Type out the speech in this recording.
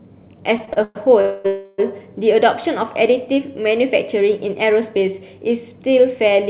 as a whole the adoption of additive manufacturing in aerospace is still fairly